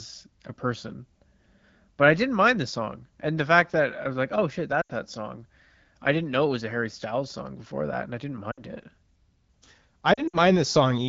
as a person, but I didn't mind the song and the fact that I was like, oh shit, that's that song. I didn't know it was a Harry Styles song before that, and I didn't mind it. I didn't mind this song